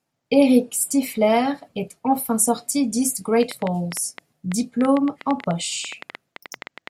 Erik Stifler est enfin sorti d'East Great Falls, diplôme en poche.